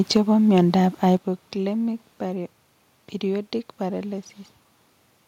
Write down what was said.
chepo miondap hypokalemic periodic paralysis